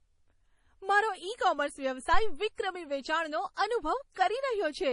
મારો e commerce વ્યવસાય વિક્રમી વેચાણનો અનુભવ કરી રહ્યો છે.